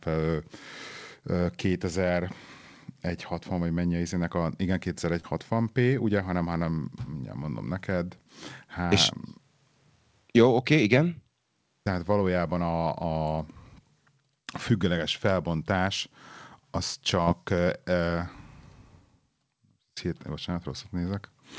megfelelő uh, 2000 1.60 vagy mennyi az a, igen, kétszer egy 60 p ugye, hanem, hanem, mindjárt mondom neked. Há... És... Jó, oké, okay, igen. Tehát valójában a, a függőleges felbontás az csak uh, hirtelen, bocsánat, rosszat nézek,